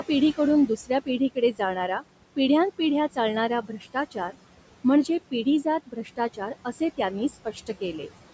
पिढीकडून दुसऱ्या पिढीकडे जाणारा, पिढयांनपीढ्या चालणारा भ्रष्टाचार म्हणजे पिढीजाद भ्रष्टाचार असे त्यांनी स्पष्ट केले.